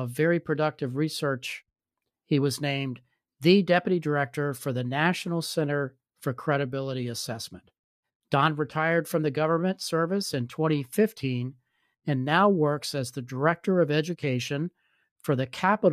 very productive research, he was named the deputy director for the National Center for Credibility Assessment. Don retired from the government service in 2015 and now works as the director of education for the Capital